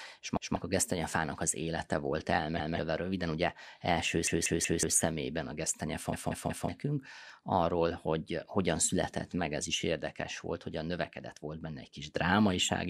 és magának a gesztenyefának az élete volt elmesélve röviden, ugye első szám, első személyben a gesztenyefa mesélt nekünk arról, hogy hogyan született meg, ez is érdekes volt, hogyan növekedett volt benne egy kis drámaiság